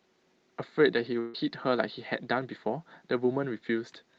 afraid that he would hit her like he had done before the woman refused